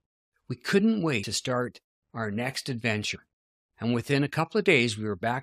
We couldn't wait to start our next adventure. And within a couple of days, we were back